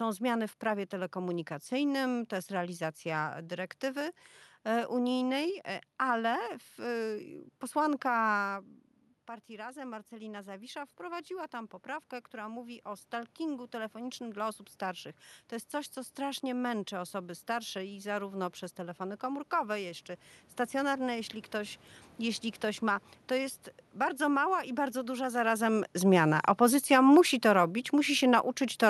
zmiany w prawie telekomunikacyjnym, to jest realizacja dyrektywy e, unijnej, e, ale w, e, posłanka partii Razem Marcelina Zawisza wprowadziła tam poprawkę, która mówi o stalkingu telefonicznym dla osób starszych. To jest coś, co strasznie męczy osoby starsze i zarówno przez telefony komórkowe, jeszcze stacjonarne, jeśli ktoś, jeśli ktoś ma. To jest bardzo mała i bardzo duża zarazem zmiana. Opozycja musi to robić, musi się nauczyć to robić,